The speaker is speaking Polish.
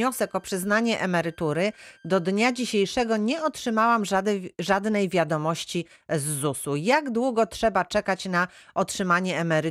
wniosek o przyznanie emerytury. Do dnia dzisiejszego nie otrzymałam żadnej, wiadomości z ZUS-u. Jak długo trzeba czekać na otrzymanie